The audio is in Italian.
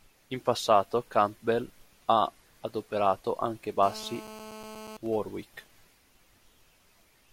In passato, Campbell ha adoperato anche bassi Warwick.